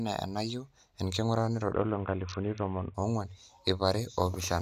enaa enayieu enking'urata neitodolu inkalifuni tomon oong'uan ip are oopishana